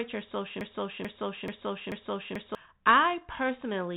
your social I personally